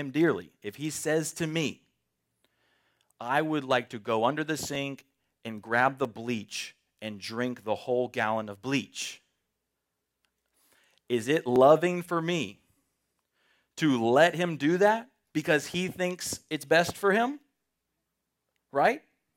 him dearly, if he says to me, I would like to go under the sink and grab the bleach and drink the whole gallon of bleach. Is it loving for me to let him do that because he thinks it's best for him? Right?